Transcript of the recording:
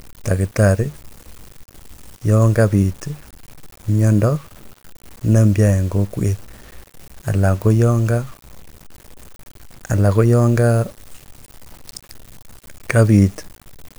dakitarii yaan kabiit miando ne mpya en kokwet anan ko yaan kaa kabiit